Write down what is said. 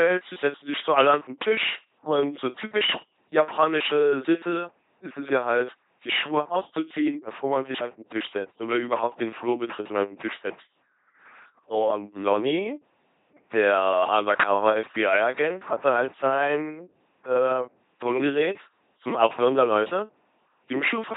sie setzen sich so alle an den Tisch und so typisch japanische Sitte ist es ja halt, die Schuhe auszuziehen, bevor man sich an den Tisch setzt oder überhaupt den Flur betritt und an den Tisch setzt. Und hm. Donny, der Undercover FBI-Agent, hatte halt sein äh, Tongerät zum Abhören der Leute im Schuh